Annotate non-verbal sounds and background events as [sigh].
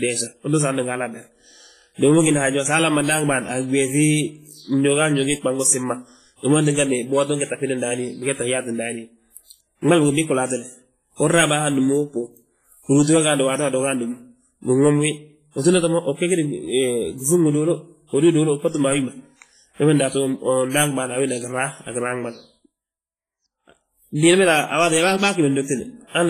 des, unto saanti ngi hala aber. Dong wi ma gína haji ma, sa alam ma ndaangi bân, a giɓéeŧi ñuga ñuugi gbango gsib ma, wi ma tínga biwooti ma bigee tta bin, bigee tta yaati ndaani. Gmali bogi bii goli yaatale, unraa ba handomu, rúuti we gando haato waati, wu ga dommu, binwomi wi, wi súmnati mo, uu ggege di gifuuŋ giduulu, hódi uduulu uu bba túm a wi ma. Wembe undúbatu wi ndaangin bâan [noise] win daangi bân a wina ginraa, giraan gmala. [noise] giib bege, bâa gi bindogtine,